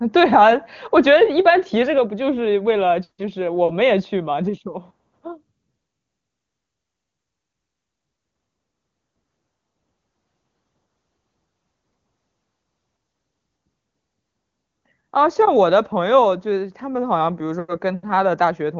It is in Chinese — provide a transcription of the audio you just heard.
对啊，我觉得一般提这个不就是为了就是我们也去嘛这种。啊，像我的朋友，就是他们好像，比如说跟他的大学同